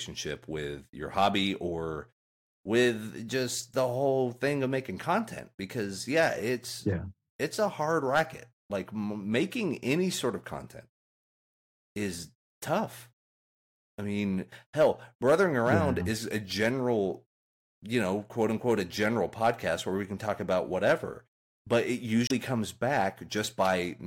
relationship with your hobby or with just the whole thing of making content because yeah it's yeah. it's a hard racket like m- making any sort of content is tough i mean hell brothering around yeah. is a general you know quote unquote a general podcast where we can talk about whatever but it usually comes back just by